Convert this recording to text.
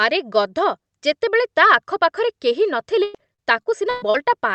ଆରେ ଗଧ, ଯେତେବେଳେ ତା' ଆଖପାଖରେ କେହି ନଥିଲେ, ତାକୁ ସିନା ବଲ୍‌ଟା